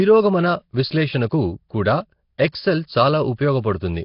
తిరోగమన విశ్లేషణకు కూడా ఎక్సెల్ చాలా ఉపయోగపడుతుంది.